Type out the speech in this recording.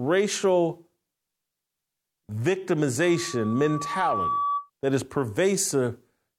racial victimization mentality that is pervasive